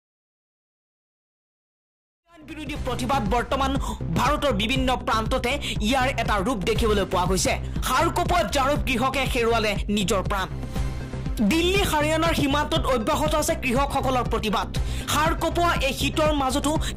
অন্য এটা মূৰ ধাৰণ কৰিছে কৃষি আইন বিৰোধী প্ৰতিবাদ বৰ্তমান ভাৰতৰ বিভিন্ন প্ৰান্ততে ইয়াৰ এটা ৰূপ দেখিবলৈ পোৱা গৈছে হাড়কোপত যাৰূপ কৃষকে হেৰুৱালে নিজৰ প্ৰাণ দিল্লী হাৰিয়ানাৰ সীমান্তত অব্যাহত আছে কৃষকসকলৰ প্ৰতিবাদ সাৰ কপোৱা এই শীতৰ মাজতো